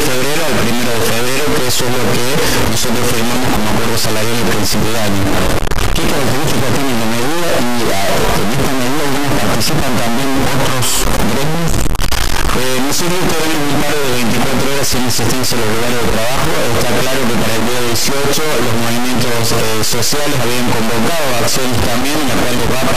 febrero al primero de febrero, que eso es lo que nosotros firmamos como acuerdo salarial al principio de año. ¿Qué características tiene la medida y ah, en esta medida, digamos, participan también otros gremios? Eh, nosotros tenemos un paro de 24 horas sin asistencia a los lugares de trabajo. Está claro que para el día 18 los movimientos eh, sociales habían convocado acciones también en las cuales va a